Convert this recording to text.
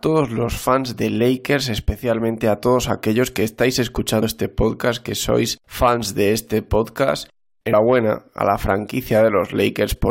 todos los fans de Lakers, especialmente a todos aquellos que estáis escuchando este podcast, que sois fans de este podcast. Enhorabuena a la franquicia de los Lakers por